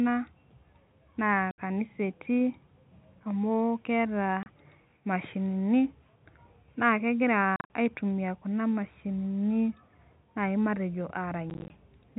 na kanisa eti, amu keeta imashinini na kengira aitumia kuna mashinini, nai matejo aranyie